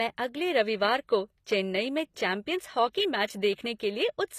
मैं अगले रविवार को चेन्नई में चैंपियंस हॉकी मैच देखने के लिए उत्सुक